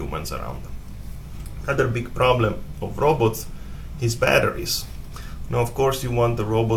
humans around them. Another big problem of robots is batteries. Now, of course, you want the robots